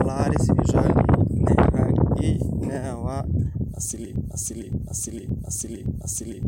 elaare esipitali nairagi neewa asilimia